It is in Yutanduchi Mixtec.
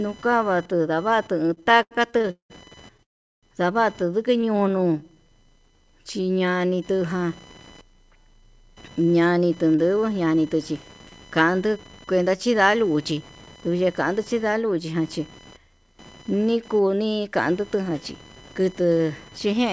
Nokavatu tundavatu takatuu, ndavatuu ndike ñunu chiñani tuján ñani tundugu ñani nachi kanduu, kuenda chí nda luchi lundekanduu chinda luchiján, chí nikuni kandutuján chí kutuu chiyee